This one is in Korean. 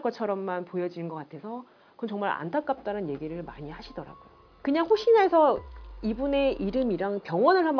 것처럼만 보여지는 것 같아서 그건 정말 안타깝다는 얘기를 많이 하시더라고요. 그냥 혹시나 해서 이분의 이름이랑 병원을 한번